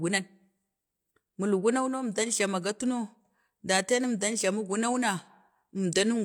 qunan, əmdan glama ga tu no daten əmdan glamu gunau na, əmdan nun